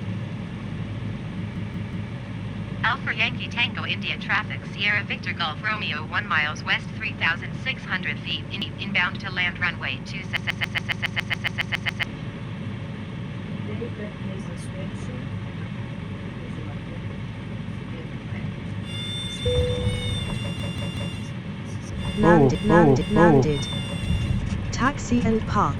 Alpha Yankee Tango India traffic Sierra Victor Gulf Romeo 1 miles west 3,600 feet inbound to land runway 27. Landed. Taxi and park.